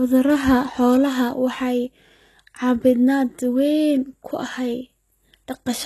Cudurada xooluhu waxay caqabad weyn ku yihiin dhaqashada